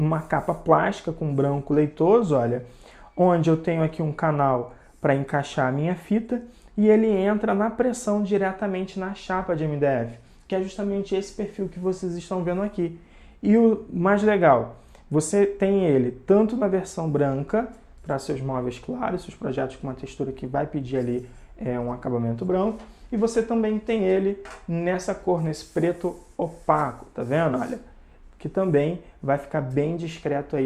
uma capa plástica com branco leitoso, olha, onde eu tenho aqui um canal para encaixar a minha fita e ele entra na pressão diretamente na chapa de MDF que é justamente esse perfil que vocês estão vendo aqui. E o mais legal, você tem ele tanto na versão branca, para seus móveis claros, seus projetos com uma textura que vai pedir ali é, um acabamento branco, e você também tem ele nessa cor, nesse preto opaco, tá vendo? Olha, que também vai ficar bem discreto aí